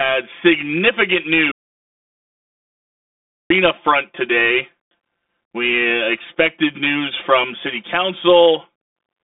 had significant news arena front today, we expected news from City Council